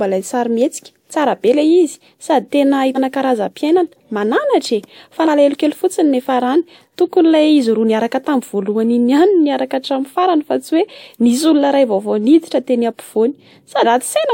ilay sarimietsika. Tsara be ilay izy sady tena ahitana karazam-piainana. Mananatra e! Fa nampalahelo kely fotsiny ny niafarany. Tokony ilay izy roa niaraka tamin'ny volohany iny ihany no niaraka hatramin'ny farany. Fa tsy hoe nisy olona iray vaovao niditra teny ampovoany. Sady ratsy saina